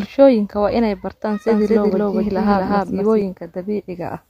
Bulshooyinka waa inay bartaan sidii loo wajahilahaa masiibooyinka dabiiciga ah.